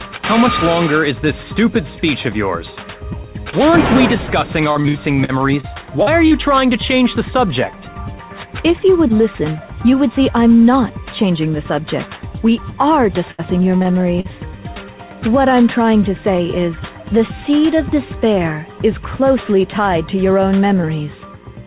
How much longer is this stupid speech of yours? Weren't we discussing our missing memories? Why are you trying to change the subject? If you would listen, you would see I'm not changing the subject. We are discussing your memories. What I'm trying to say is the seed of despair is closely tied to your own memories.